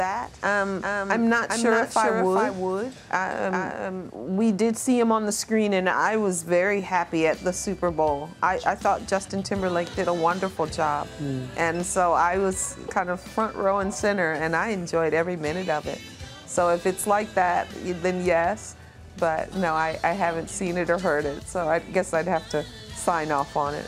that. Um, I'm not sure if I would. Um, we did see him on the screen, and I was very happy at the Super Bowl. I, I thought Justin Timberlake did a wonderful job. Mm. And so I was kind of front row and center, and I enjoyed every minute of it. So if it's like that, then yes. But no, I, I haven't seen it or heard it. So I guess I'd have to sign off on it,